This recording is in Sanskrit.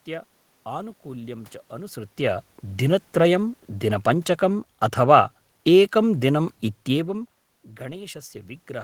आनुकूल्यं च अनुसृत्य दिनत्रयं दिनपञ्चकम् अथवा एकं दिनम् इत्येवं गणेशस्य विग्रहः